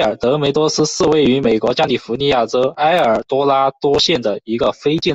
尔德梅多斯是位于美国加利福尼亚州埃尔多拉多县的一个非建